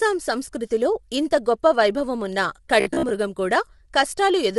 సంస్కృతిలో ఇంత గొప్ప వైభవం ఉన్న ఖడ్గమృగం కూడా కష్టాలు